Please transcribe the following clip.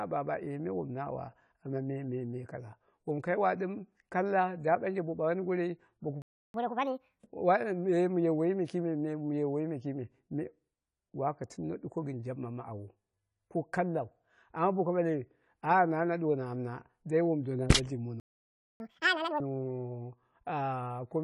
baba eh me wom na wa amma me me kaza wom kai wa ɗɨm kalla damanje bo ɓanghoni gorei boku poroku bani wa eh miye woiyi me kime, mɨye woiyi me kime, waka tinne ɗuko gɨn jaɓɨma awou ko kallau amma boko ɓale na na ɗuwono amna dai wom doma la dip mono ah na na ɗuwono ah